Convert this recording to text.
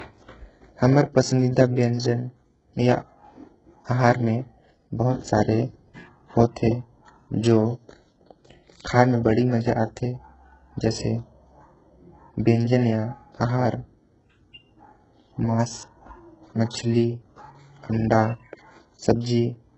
हमर पसंदीदा व्यंजन या आहार में बहुत सारे होते। जो खाई मे बड़ी मजा आते जैसे व्यंजन आऊ। आहार मास मछली अंडा सब्जी